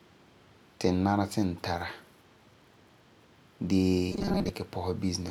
ti n nari ti n tara dee nyaŋɛ dikɛ pɔsɛ business